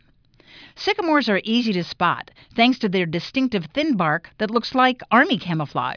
Sycamores are easy to spot thanks to their distinctive thin bark that looks like army camouflage.